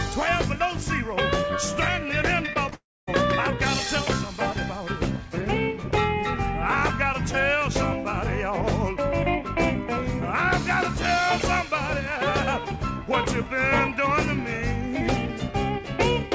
Twelve below zero, standing in Buffalo. I've got to tell somebody about it. I've got to tell somebody, y'all. I've got to tell somebody what you've been.